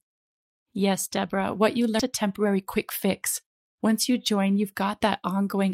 Yes, Deborah, what you learn a temporary quick fix. Once you join, you've got that ongoing